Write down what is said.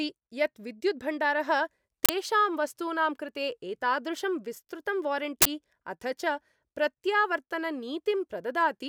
यत् विद्युद् भण्डारः तेषां वस्तूनां कृते एतादृशं विस्तृतं वारेण्टि अथ च प्रत्यावर्तननीतिं प्रददाति